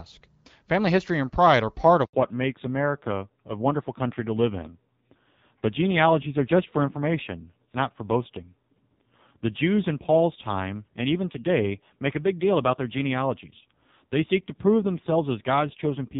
Family history and pride are part what makes America a wonderful country to live in. But genealogies are just for information, not for boasting. The Jews in Paul's time, and even today, make a big deal about their genealogies. They seek to prove themselves as God's chosen